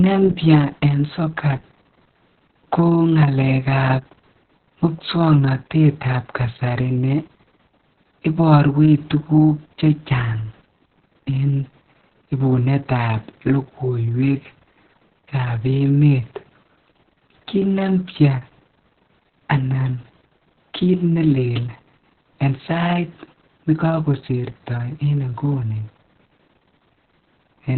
nempya en sokat ko ngaleek ab muswongnotet ab kasari neiborweech tuguk chechang en ibunet ab logoiwek ab emet, kiit neimya anan kiit neleel en sait negogosirto en inguni en